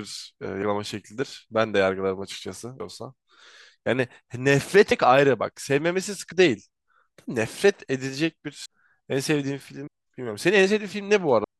bir e, yargılama şeklidir. Ben de yargılarım açıkçası olsa. Yani nefret etmek ayrı bak. Sevmemesi sıkıntı değil. Nefret edilecek bir en sevdiğin film bilmiyorum. Senin en sevdiğin film ne bu arada?